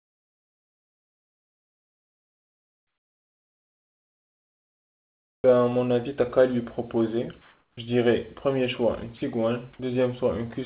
Ben, à mon avis, t'as qu'à lui proposer. Je dirais, premier choix, une Tiguan. Deuxième choix, une